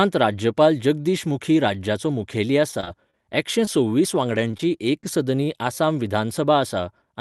राज्यपाल जगदीश मुखी राज्याचो मुखेली आसा, एकशें सव्वीस वांगड्यांची एकसदनी आसाम विधानसभा आसा,